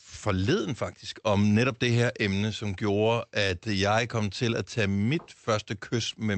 forleden faktisk om netop det her emne, som gjorde, at jeg kom til at tage mit første kys med